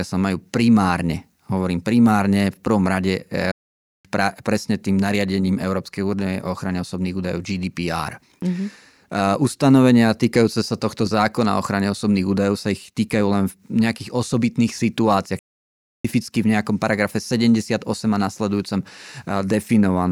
sa majú primárne hovorím primárne, v prvom rade e, pra, presne tým nariadením Európskej únie o ochrane osobných údajov GDPR. Mm-hmm. Eh, ustanovenia týkajúce sa tohto zákona o ochrane osobných údajov sa ich týkajú len v nejakých osobitných situáciách, špecificky v nejakom paragrafe 78 a nasledujúcom eh, definované.